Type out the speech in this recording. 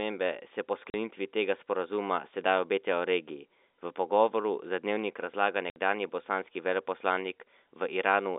spremembe se po sklenitvi tega sporazuma sedaj obetajo regiji, v pogovoru za Dnevnik razlaga nekdanji bosanski veleposlanik v Iranu